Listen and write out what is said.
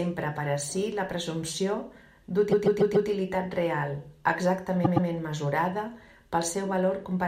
sempre per a si la presumpció d'utilitat real, exactament mesurada pel seu valor